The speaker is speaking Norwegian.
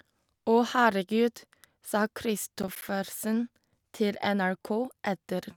Åh herregud, sa Kristoffersen til NRK etter